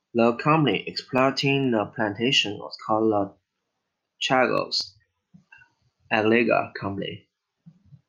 The company exploiting the plantation was called the Chagos Agalega Company.